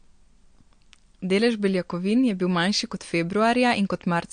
Delež beljakovin je bil manjši kot februarja in kot marca